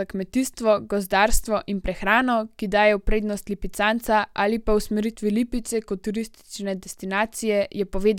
za kmetijstvo, gozdarstvo in prehrano, ki daje v prednost lipicanca, ali pa usmeritvi Lipice kot turistične destinacije, je povedal